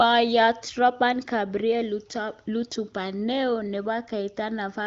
Poiyot Robert Gabriel Luthumbk neo nepo Geita